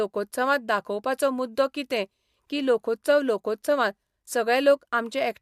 लोकोत्सवांत दाखोवपाचो मुद्दो कितें की लोकोत्सव लोकोत्सवांत सगळे लोक आमचे